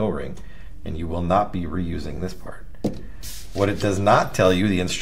o-ring and you will not be reusing this part. What it does not tell you, the